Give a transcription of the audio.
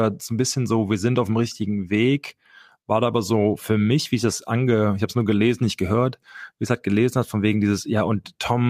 oder so ein bisschen so, wir sind auf dem richtigen Weg, war da aber so für mich, wie ich das ange, ich habe es nur gelesen, nicht gehört, wie es halt gelesen hat, von wegen dieses, ja, und Tom